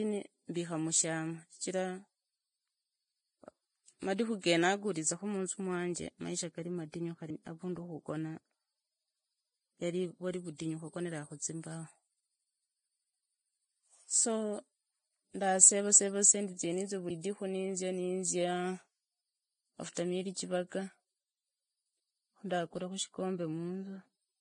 mbikha mushama shichiraa madhikhu genago wizakhu munzu mwanje, maisha gari mahunyu khanyi avundu akhugona vwari vutinyu, so ndaserasera kharidhika nizia ninzianinzia aftyer mieri jivaga khu ndagwakha shikombe munzu